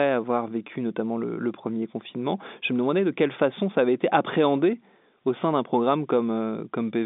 avoir vécu notamment le, premier confinement. Je me demandais de quelle façon ça avait été appréhendé au sein d'un programme comme, euh, comme